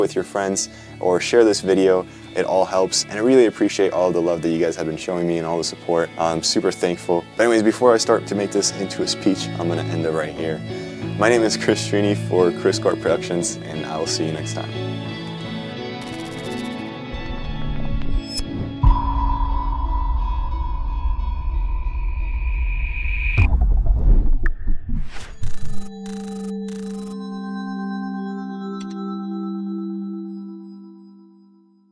with your friends or share this video. It all helps, and I really appreciate all the love that you guys have been showing me and all the support. I'm super thankful. But anyways, before I start to make this into a speech, I'm gonna end it right here. My name is Chris Trini for Kriscoart Productions, and I will see you next time.